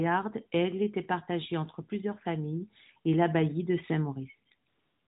savoyarde, Aigle était partagée entre plusieurs famille et l'abbaye de St-Maurice.